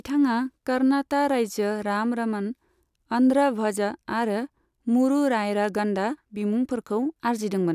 बिथाङा 'कर्नाता राज्य राम रमण', 'आन्ध्र भ'ज' आरो 'मूरु रायरा गन्डा' बिमुंफोरखौ आरजिदोंमोन।